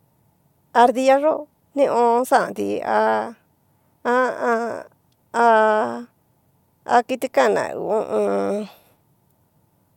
ardilla yo'o nion xanti ha ha a an. a kitikanna ngu ho o on.